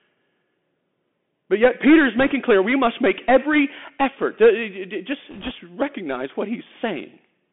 But yet, Peter is making clear we must make every effort. Just, just recognize what he's saying.